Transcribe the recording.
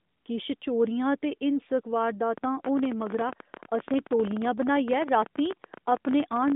किश चोरियां ते हिंसक वारदातां होने मगरा असें टोल्लियां बनाइयै रातीं अपने आंढ